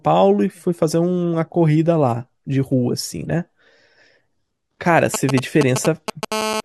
Paulo e fui fazer uma corrida lá de rua, assim, né? Cara, você vê diferença